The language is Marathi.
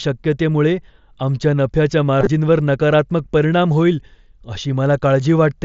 शक्यतेमुळे आमच्या नफ्याच्या मार्जिनवर नकारात्मक परिणाम होईल अशी मला काळजी वाटते.